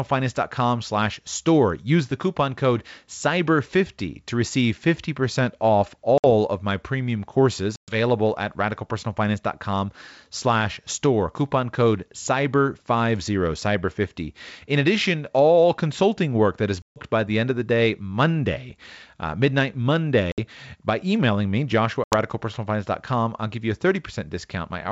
radicalpersonalfinance.com slash store. Use the coupon code CYBER50 to receive 50% off all of my premium courses available at radicalpersonalfinance.com slash store. Coupon code CYBER50, CYBER50. In addition, all consulting work that is booked by the end of the day Monday, uh, midnight Monday, by emailing me, joshua radicalpersonalfinance.com, I'll give you a 30 30% discount my